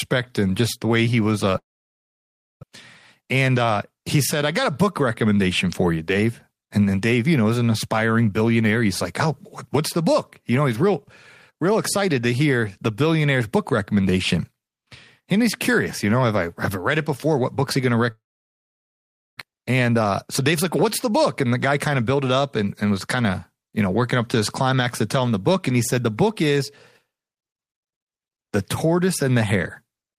respect and just the way he was a uh, and uh, he said I got a book recommendation for you Dave and then Dave, you know, is an aspiring billionaire. He's like, oh, what's the book? You know, he's real, real excited to hear the billionaire's book recommendation. And he's curious, you know, have I, have I read it before? What book's he going to recommend? And uh, so Dave's like, well, what's the book? And the guy kind of built it up and, and was kind of, you know, working up to his climax to tell him the book. And he said, the book is The Tortoise and the Hare.